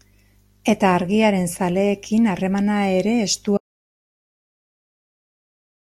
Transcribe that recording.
Eta Argiaren zaleekin harremana ere estuagoa